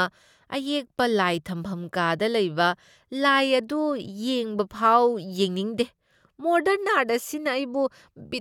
ꯑꯌꯦꯛꯄ ꯂꯥꯏ ꯊꯝꯐꯝ ꯀꯥꯗ ꯂꯩꯕ ꯂꯥꯏ ꯑꯗꯨ ꯌꯦꯡꯕ ꯐꯥꯎ ꯌꯦꯡꯅꯤꯡꯗꯦ , ꯃꯣꯗꯔ꯭ꯟ ꯑꯥꯔꯠ ꯑꯁꯤꯅ ꯑꯩꯕꯨ ꯕꯤꯠ